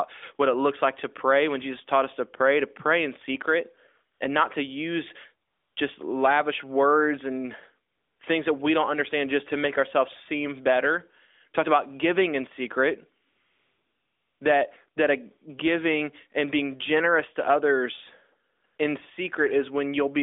what it looks like to pray when Jesus taught us to pray, to pray in secret and not to use just lavish words and things that we don't understand just to make ourselves seem better. We talked about giving in secret that that a giving and being generous to others in secret is when you'll be